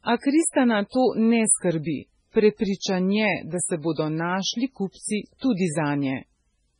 A Kristana to ne skrbi, prepričan je, da se bodo našli kupci tudi zanje.